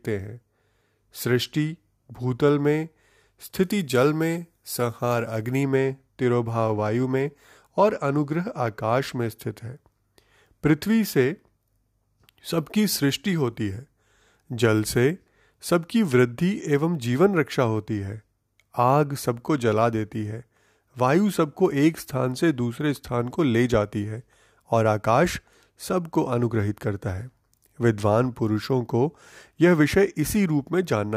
हैं सृष्टि भूतल में स्थिति जल में संहार अग्नि में तिरोभाव वायु में और अनुग्रह आकाश में स्थित है पृथ्वी से सबकी सृष्टि होती है जल से सबकी वृद्धि एवं जीवन रक्षा होती है आग सबको जला देती है वायु सबको एक स्थान से दूसरे स्थान को ले जाती है और आकाश सबको अनुग्रहित करता है विद्वान पुरुषों को यह विषय इसी रूप में जानना